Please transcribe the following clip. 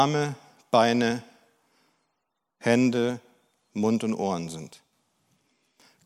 Arme, Beine, Hände, Mund und Ohren sind.